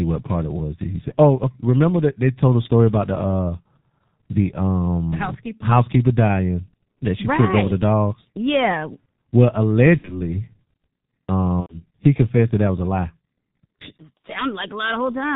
what part it was that he said. Oh, uh, remember that they told a story about the uh the um the housekeeper housekeeper dying that she right. tripped over the dogs. Yeah. Well, allegedly, um, he confessed that that was a lie sounded like a lie the whole time.